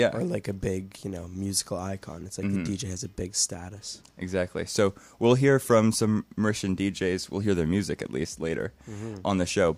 yeah. or like a big, you know, musical icon. It's like mm-hmm. the DJ has a big status. Exactly. So we'll hear from some Mauritian DJs. We'll hear their music at least later mm-hmm. on the show.